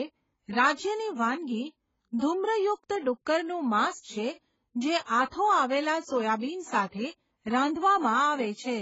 રાજ્યની વાનગી ધૂમ્રયુક્ત ડુક્કરનું માંસ છે જે આથો આવેલા સોયાબીન સાથે રાંધવામાં આવે છે.